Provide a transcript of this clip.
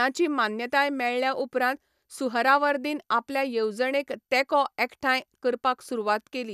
मान्यताय मेळ्ळ्या उपरांत सुहरावर्दीन आपल्या येवजणेक तेंको एकठांय करपाक सुरवात केली.